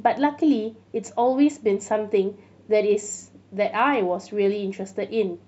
but luckily it's always been something that is that I was really interested in